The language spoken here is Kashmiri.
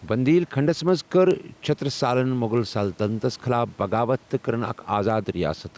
بندیل کھنڈَس منٛز کٔر چھترسالَن مُغل سلطنتَس خِلاف بغاوت تہٕ کٔرٕنۍ اکھ آزاد رِیاسَت